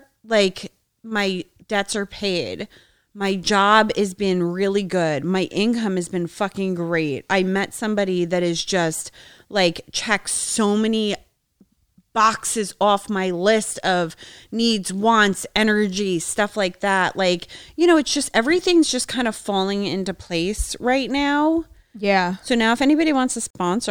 like my debts are paid. My job has been really good. My income has been fucking great. I met somebody that is just like checks so many boxes off my list of needs, wants, energy, stuff like that. Like, you know, it's just everything's just kind of falling into place right now. Yeah. So now if anybody wants to sponsor